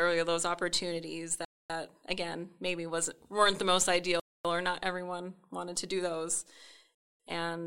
earlier, those opportunities that again maybe wasn't weren't the most ideal, or not everyone wanted to do those, and